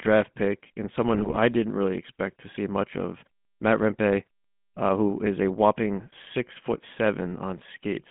draft pick and someone who I didn't really expect to see much of, Matt Rempe uh, who is a whopping six foot seven on skates.